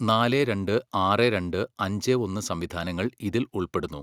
നാലെ രണ്ട്, ആറെ രണ്ട്, അഞ്ചേ ഒന്ന് സംവിധാനങ്ങൾ ഇതിൽ ഉൾപ്പെടുന്നു.